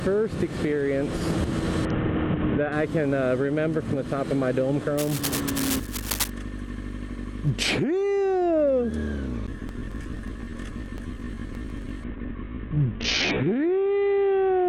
first experience that I can uh, remember from the top of my dome chrome. Chill!